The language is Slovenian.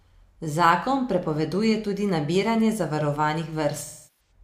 Zakon prepoveduje tudi nabiranje zavarovanih vrst.